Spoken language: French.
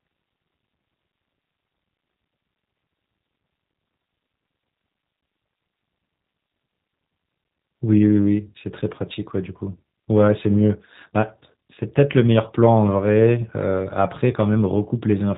Oui, oui, oui, c'est très pratique, ouais, du coup. Ouais, c'est mieux. Bah, c'est peut-être le meilleur plan en vrai. Euh, après, quand même, recoupe les infos